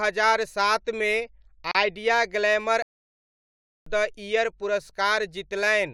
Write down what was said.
हजार सातमे Idea glamour द year पुरस्कार जितलनि।